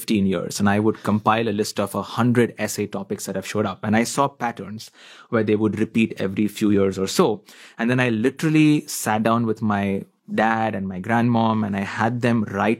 15 years and I would compile a list of 100 essay topics that have showed up and I saw patterns where they would repeat every few years or so. And then I literally sat down with my dad and my grandmom and I had them write